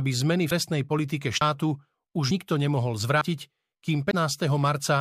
aby zmeny v trestnej politike štátu už nikto nemohol zvrátiť, kým 15. marca